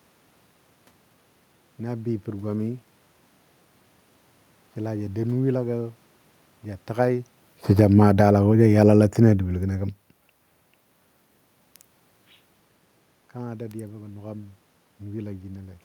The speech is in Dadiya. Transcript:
Na bɨ pər gwam sə ja dou nuyilagɔ ja təgai sə ja maa daalagɔ ja yalala təgɔ dəbəl gənɔ gəm. kanga dadiyabo’ ga nugam nuyila jinolei.